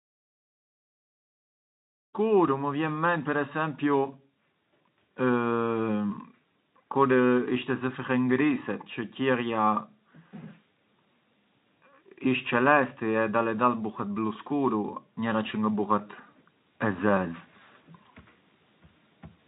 ka mumenti çë sheh u film, per esempiu u bunj… adunarem se na jam vetëm preferir un film di commedia, cioè të qesh e të rri një skaj tranquillu e sodhu, na u inveci jam per esempiu me nusen o me ndo njeri makari u film më impegnatu, më drammaticu e gjithë më vete më mirë përçë skurseni me kondividhir l’emozioni me